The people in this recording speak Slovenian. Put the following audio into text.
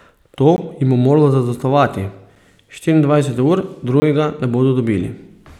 To jim bo moralo zadostovati, štiriindvajset ur drugega ne bodo dobili.